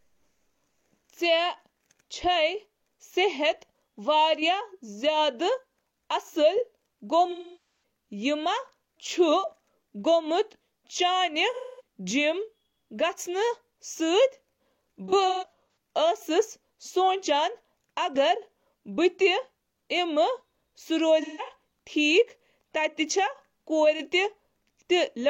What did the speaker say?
تۄہہِ چُھ آز اصل صحت۔ مےٚ چھُ باسان ژٕ چھُکھ جِم گژھان۔ مےٚ گوٚو خیال زِ بہٕ گَژھٕ جِم۔ کیٛاہ کورِ ہٮ۪کَا تَتہِ جِم کٔرِتھ۔